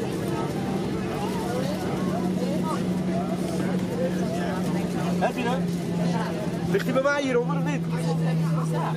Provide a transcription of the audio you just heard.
hieronder of niet?